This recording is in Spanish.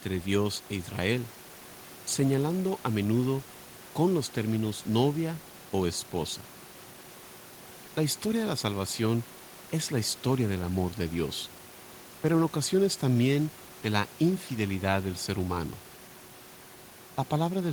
entre Dios e Israel, señalando a menudo con los términos novia o esposa. La historia de la salvación es la historia del amor de Dios, pero en ocasiones también la infidelidad del ser humano. La palabra del